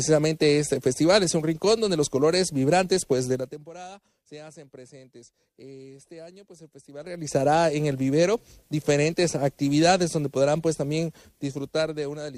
precisamente este festival es un rincón donde los colores vibrantes pues, de la temporada se hacen presentes. este año pues, el festival realizará en el vivero diferentes actividades donde podrán pues también disfrutar de una